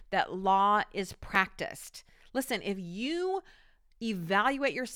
that law is practiced. Listen, if you evaluate